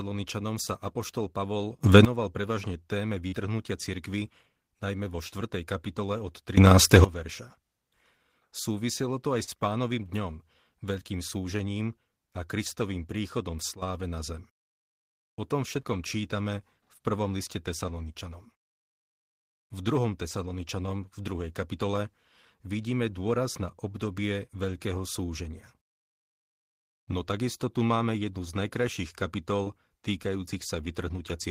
Tesaloničanom sa Apoštol Pavol venoval prevažne téme vytrhnutia cirkvy, najmä vo 4. kapitole od 13. verša. Súviselo to aj s pánovým dňom, veľkým súžením a Kristovým príchodom v sláve na zem. O tom všetkom čítame v prvom liste Tesaloničanom. V druhom Tesaloničanom v druhej kapitole vidíme dôraz na obdobie veľkého súženia – No takisto tu máme jednu z najkrajších kapitol týkajúcich sa vytrhnutia